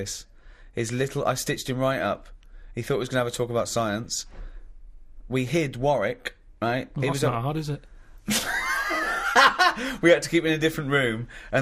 His little, I stitched him right up. He thought he was going to have a talk about science. We hid Warwick, right? Well, that's was not hard, is it? we had to keep him in a different room, and